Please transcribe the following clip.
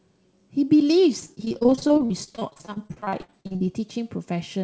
he believes he also restore some pride in the teaching profession